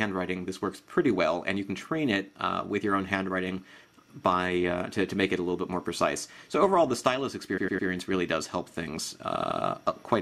handwriting, this works pretty well, and you can train it uh, with your own handwriting by uh, to, to make it a little bit more precise. So overall, the stylus experience really does help things uh, quite